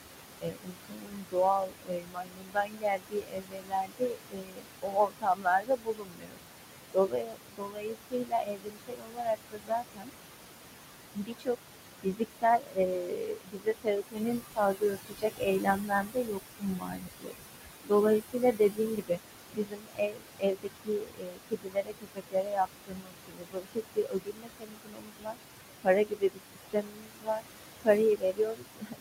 eee, insanın doğal eee, maymundan geldiği evrelerde eee, o ortamlarda bulunmuyoruz. Dolay- dolayısıyla evrimsel olarak da zaten Birçok fiziksel eee, bize serotonin salgılatacak eylemden de yoksun varlıklarız. Dolayısıyla dediğin gibi bizim ev evdeki eee, kedilere, köpeklere yaptığımız gibi basit bir ödül mekanizmamız var. Para gibi bir sistemimiz var. Parayı veriyoruz,